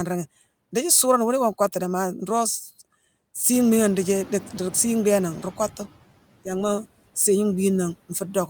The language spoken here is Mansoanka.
kanra ghi. Ndiithi suuronowu, wune iwoo nkottu déé, maa nroog s-sii mmiighaghe ndiithi-dii-nruu sii ndhéé nangh nruu kottu yanghma sééyigne mbhiina nfuu dhockani